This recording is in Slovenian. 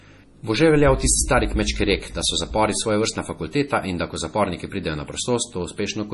Bo že veljal tisti stari kmečki rek, da so zapori svojevrstna fakulteta in da ko zaporniki pridejo na prostost, to uspešno